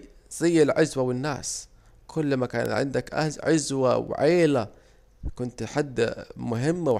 العزوة والناس، كل ما كان عندك عزوة وعيلة كنت حد مهم